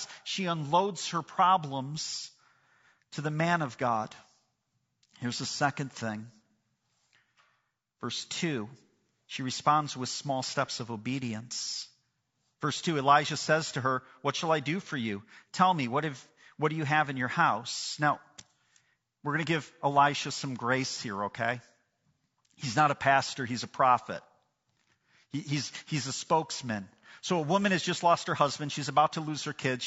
she unloads her problems to the man of God. Here's the second thing. Verse 2, she responds with small steps of obedience. Verse 2, Elijah says to her, What shall I do for you? Tell me, what, have, what do you have in your house? Now, we're going to give Elisha some grace here, okay? He's not a pastor, he's a prophet. He, he's, he's a spokesman. So a woman has just lost her husband. She's about to lose her kids.